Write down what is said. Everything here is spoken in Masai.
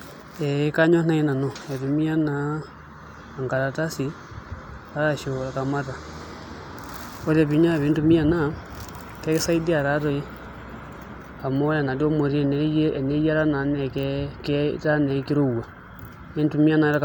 Ee kanyor nai nanu aitumiya naa enkaratasi arashu olkamata ore piintumiya ena kakisaidia taatoi amu ore eneduo moti eneyiata naatoi neeku kirowua nitumiya nai